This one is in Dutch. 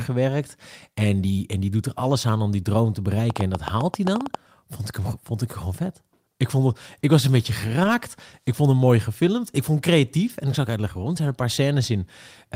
tegengewerkt en die, en die doet er alles aan om die droom te bereiken en dat haalt hij dan, vond ik, vond ik gewoon vet. Ik, vond het, ik was een beetje geraakt. Ik vond het mooi gefilmd. Ik vond het creatief. En ik zal ik uitleggen waarom. Er zijn een paar scènes in.